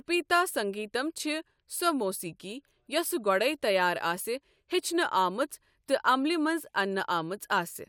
کلپیتا سنٛگیتم چھِ سۄ موسیقی یۄسٕہ گۄڈَے تیار آسِہ، ہیٚچھنہ آمٕژ تہٕ عملہِ منٛز اننہ آمژآسہ۔